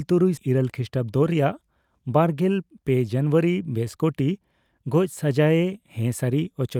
ᱜᱮᱞᱛᱩᱨᱩᱭᱥᱟᱭ ᱤᱨᱟᱹᱞ ᱠᱷᱤᱥᱴᱟᱵᱫᱚ ᱨᱮᱭᱟᱜ ᱵᱟᱨᱜᱮᱞ ᱯᱮ ᱡᱟᱱᱣᱟᱨᱤ ᱵᱮᱥ ᱠᱚᱴᱤ ᱜᱚᱪᱥᱟᱹᱡᱟᱹᱭᱮ ᱦᱮ ᱥᱟᱨᱤ